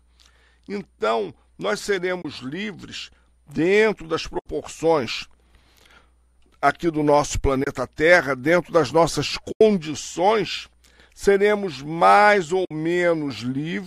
Então, nós seremos livres dentro das proporções aqui do nosso planeta Terra, dentro das nossas condições, seremos mais ou menos